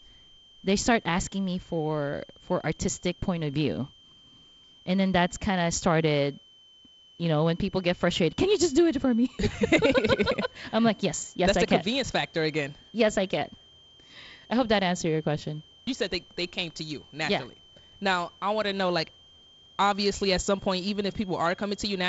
They start asking me for for artistic point of view. And then that's kind of started you know, when people get frustrated, can you just do it for me? I'm like, yes, yes, That's I the convenience factor again. Yes, I can. I hope that answered your question. You said they, they came to you naturally. Yeah. Now, I want to know like, obviously, at some point, even if people are coming to you